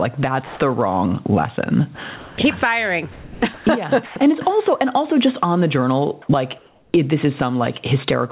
Like, that's the wrong lesson. Keep firing. yeah. And it's also, and also just on the journal, like, it, this is some like hysterical